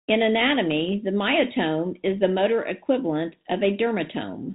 In anatomy the myotome is the motor equivalent of a dermatome.